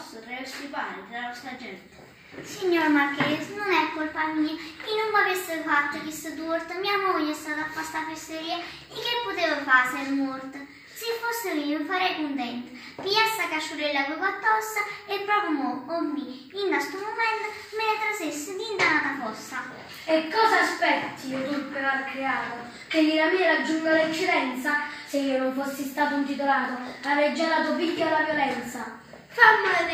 tra i vostri pari, tra la vostra gente. Signor Marchese, non è colpa mia che non mi avesse fatto questo torto, mia moglie è stata a questa fesseria e che potevo fare se è morta? fosse io farei contento. Piassa casciurella con quattossa e proprio mo, ommi, in questo momento me ne trasesse di fossa. E cosa aspetti, io turpe creato, che di mia raggiunga l'eccellenza? Se io non fossi stato un titolato, avrei già dato picchio alla violenza. Fammane,